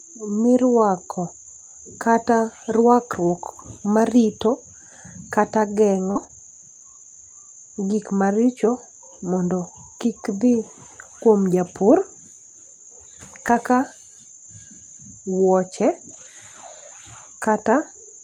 miruako kata ruakruok marito kata geng'o gik maricho mondo kik dhi kuom japur kaka wuoche kata